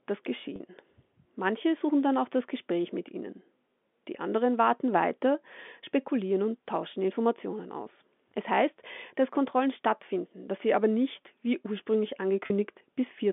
das Geschehen. Manche suchen dann auch das Gespräch mit ihnen. Die anderen warten weiter, spekulieren und tauschen Informationen aus. Es heißt, dass Kontrollen stattfinden, dass sie aber nicht, wie ursprünglich angekündigt, bis 14